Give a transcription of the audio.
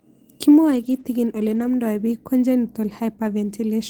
Kimwae kitig'in ole namdoi piik congenital hyperventilation